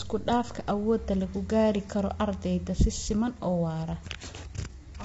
Isku-dhafka (awoodda lagu gaari karo ardayda si siman oo waara)